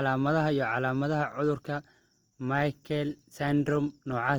calaamadaha iyo calaamadaha cudurka Meckel syndromke nooca